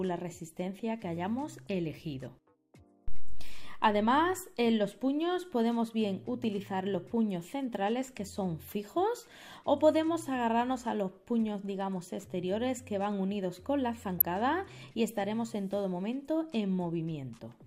la resistencia que hayamos elegido. Además, en los puños podemos bien utilizar los puños centrales que son fijos o podemos agarrarnos a los puños, digamos, exteriores que van unidos con la zancada y estaremos en todo momento en movimiento.